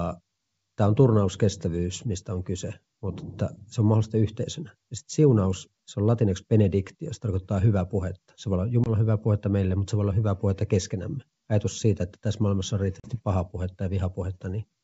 tämä on turnauskestävyys, mistä on kyse, mutta se on mahdollista yhteisönä. Ja sitten siunaus, se on latineksi benediktio, se tarkoittaa hyvää puhetta. Se voi olla Jumalan hyvää puhetta meille, mutta se voi olla hyvää puhetta keskenämme. Ajatus siitä, että tässä maailmassa on riittävästi pahaa puhetta ja vihapuhetta, niin